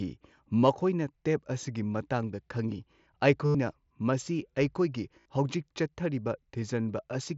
ꯃꯈꯣꯏꯅ ꯇꯦꯞ ꯑꯁꯤꯒꯤ ꯃꯇꯥꯡꯗ ꯈꯪꯉꯤ ꯑꯩꯈꯣꯢꯅ ꯃꯁꯤ ꯑꯩꯈꯣꯢꯒꯤ ꯍꯧꯖꯤꯛ ꯆꯠꯊꯔꯤꯕ ꯊꯤꯖꯤꯟꯕ ꯑꯁꯤꯒꯤ